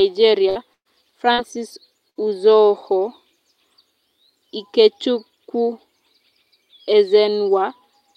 Nigeria: Francis Uzoho , Ikechukwu Ezenwa